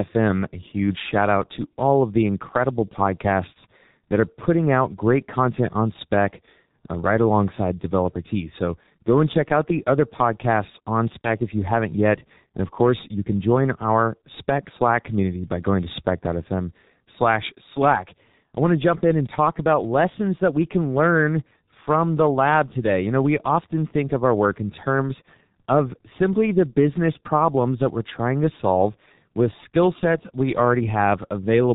A huge shout out to all of the incredible podcasts that are putting out great content on spec uh, right alongside Developer Tea. So go and check out the other podcasts on spec if you haven't yet. And of course, you can join our spec Slack community by going to spec.fm slash Slack. I want to jump in and talk about lessons that we can learn from the lab today. You know, we often think of our work in terms of simply the business problems that we're trying to solve with skill sets we already have available.